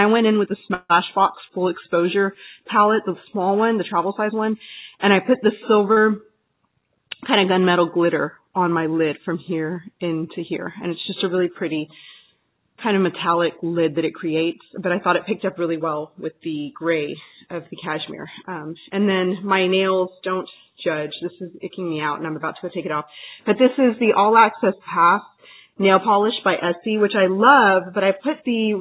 I went in with the Smashbox full exposure palette, the small one, the travel size one, and I put the silver kind of gunmetal glitter on my lid from here into here, and it's just a really pretty kind of metallic lid that it creates, but I thought it picked up really well with the gray of the cashmere. Um, and then my nails, don't judge, this is icking me out and I'm about to go take it off, but this is the All Access Pass nail polish by Essie, which I love, but I put the